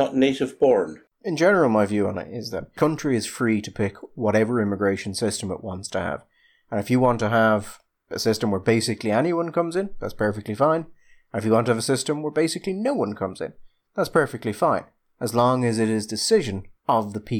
not native born. In general, my view on it is that country is free to pick whatever immigration system it wants to have. And if you want to have a system where basically anyone comes in, that's perfectly fine. And if you want to have a system where basically no one comes in, that's perfectly fine. As long as it is decision of the